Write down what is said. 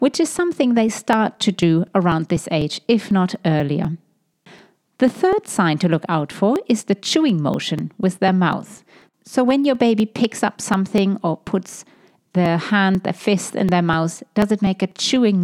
which is something they start to do around this age, if not earlier. The third sign to look out for is the chewing motion with their mouth. So when your baby picks up something or puts the hand, the fist in their mouth, does it make a chewing